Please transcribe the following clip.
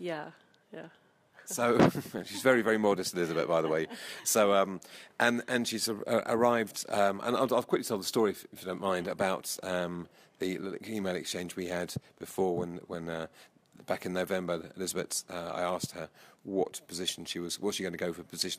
Yeah, yeah so she's very, very modest, Elizabet, by the way. So, um, and and she's arrived, um, and I'll, I'll, quickly tell the story if, if you don't mind about um, the email exchange we had before when when uh, back in November, Elizabet, uh, I asked her what position she was, was she going to go for a position